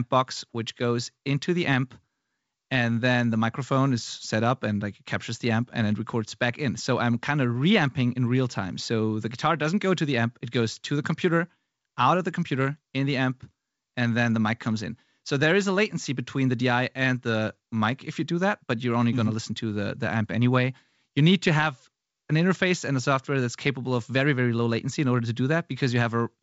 box, which goes into the amp, and then the microphone is set up and like captures the amp and it records back in. So I'm kind of reamping in real time. So the guitar doesn't go to the amp; it goes to the computer, out of the computer, in the amp, and then the mic comes in. So there is a latency between the DI and the mic if you do that, but you're only mm-hmm. going to listen to the the amp anyway. You need to have an interface and a software that's capable of very very low latency in order to do that because you have a